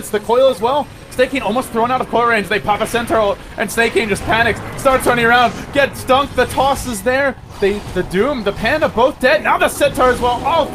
the Coil as well. Snakey almost thrown out of coil range. They pop a Centaur ult, and Sneyking just panics, starts running around, gets dunked. The toss is there. They, the Doom, the Panda, both dead. Now the Centaur as well. All